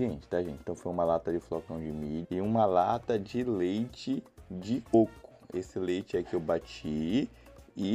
tá gente? Então foi uma lata de flocão de milho e uma lata de leite de coco. Esse leite é que eu bati e